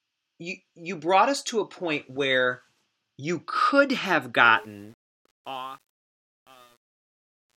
you you brought us to a point where you could have gotten off of the